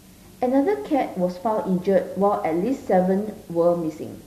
another cat was found injured while at least seven were missing